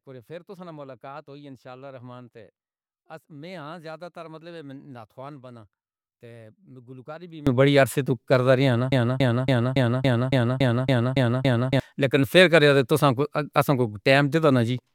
پھر تُسینہ مُلاقات ہوئی۔ انشاءاللہ رحمان تے، اَسّیں آج زیادہ تر مطلب نَتُوںاں بنا۔ تے گُلوکاݨی بھی میں بڑی عرصے تو کر دِتی نا۔ لیکن پھر کرے تے تُسّیں-اَسّیں کوئی ٹائم دیندا نہ جی۔